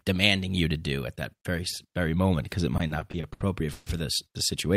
demanding you to do at that very very moment because it might not be appropriate for this the situation.